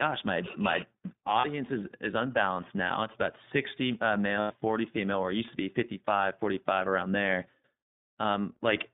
gosh, my my audience is, is unbalanced now. It's about 60 uh, male, 40 female, or it used to be 55, 45 around there. Um, like